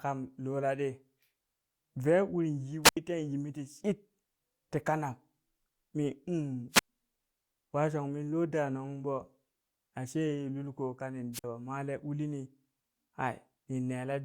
takam lolaaɗi vee urin yi wii teen nyimi ti shit ti kanak mii hmm waa shong min lo danung ung ɓo, ashe ye lul ko ka nin daba maale ulini ai in neelejuure